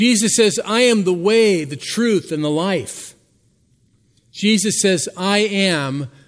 Jesus says, I am the way, the truth, and the life. Jesus says, I am